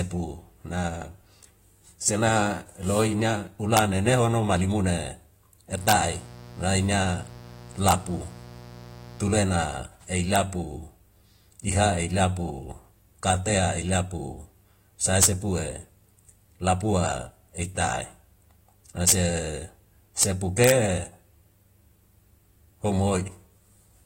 sepu na sena loi ina ulane ne hono male mune ata'i na ina lapu tulena ei lapu iha ei lapu katea ei lapu, sae sepue lapua eik ta'e mase sepuke homo oi.